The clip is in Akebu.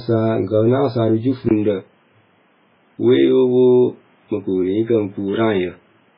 sa ŋkǝ naawɨ sa rɨ jufuŋɖǝ Wɨwe yóo pwo mɨ kɨpwerenikǝ kuuraŋyǝ,